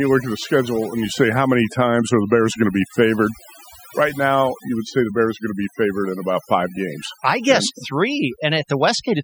you look at the schedule and you say how many times are the Bears going to be favored? right now you would say the Bears are going to be favored in about five games. I guess and, three, and at the Westgate,